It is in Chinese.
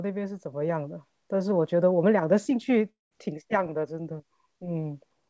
那边是怎么样的，但是我觉得我们俩的兴趣都挺像的，真的。嗯，